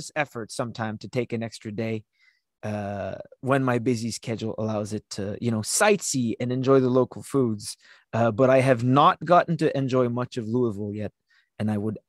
effort sometime to take an extra day uh when my busy schedule allows it to you know sightsee and enjoy the local foods uh but i have not gotten to enjoy much of louisville yet and i would